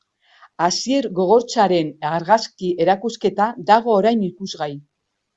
Asier Gogortzaren argazki erakusketa dago orain ikusgai.